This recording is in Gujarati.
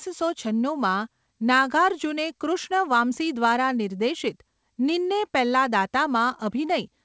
છન્નુંમાં, નાગાર્જુને કૃષ્ણ વામ્સી દ્વારા નિર્દેશિત 'નિન્ને પેલ્લાદાતા'માં અભિનય